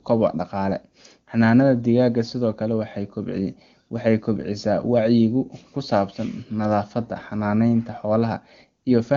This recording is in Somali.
koboc dhaqaale. Xanaanada digaagga sidoo kale waxay kobcisaa wacyiga ku saabsan nadaafadda, xannaaneynta xoolaha, iyo